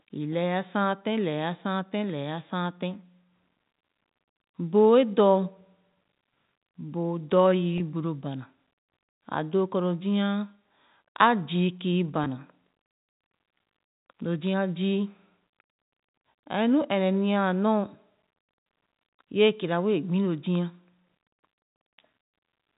i lɛɛ a san tèn lɛɛ a san tén lɛɛ a san tén bóó ē dɔɔ bōō dɔɔ yiibu lo bana a doo kɔ lo zia a zii kii bana lu zia zii ɛɛ lu ɛrɛnia a nor ye kira wɛe gbi lo zia